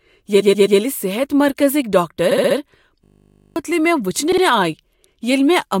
ییٚلہ صحت مرکزٕکۍ ڈاکٹر روتلہ مےٚ وٕچھنہ آیہ ییٚلہ مےٚ